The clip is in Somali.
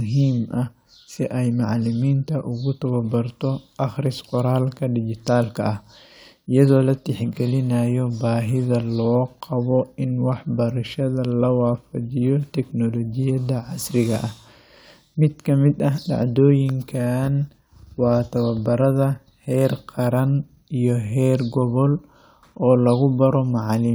muhiim ah si ay macalimiinta ugu tababarto akhris-qoraalka dhijitaalka ah, iyadoo la tixgelinayo baahida loo qabo in waxbarashada la waafajiyo tignoolajiyada casriga ah. Mid ka mid ah dhacdooyinkan waa tababarrada heer qaran iyo heer gobol oo lagu baro